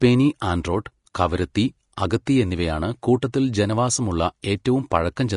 കൽപേനി ആൻഡ്രോട്ട്, കവരത്തി, അഗത്തി എന്നിവയാണ് കൂട്ടത്തിൽ ജനവാസമുള്ള ഏറ്റവും പഴക്കം